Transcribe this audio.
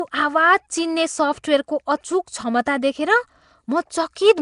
आवाज चिन्ने सफ्टवेयरको अचूक क्षमता देखेर म चकित